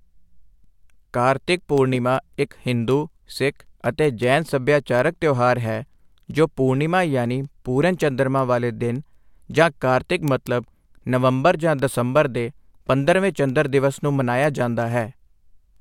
ਕਾਰਤਿਕ ਪੂਰਣਿਮਾ ਇੱਕ ਹਿੰਦੂ, ਸਿੱਖ ਅਤੇ ਜੈਨ ਸੱਭਿਆਚਾਰਕ ਤਿਉਹਾਰ ਹੈ, ਜੋ ਪੂਰਣਿਮਾ ਯਾਨੀ ਪੂਰਨ ਚੰਦਰਮਾ ਵਾਲੇ ਦਿਨ ਜਾਂ ਕਾਰਤਿਕ ਮਤਲਬ ਨਵੰਬਰ ਜਾਂ ਦਸੰਬਰ ਦੇ ਪੰਦਰਵੇਂ ਚੰਦਰ ਦਿਵਸ ਨੂੰ ਮਨਾਇਆ ਜਾਂਦਾ ਹੈ।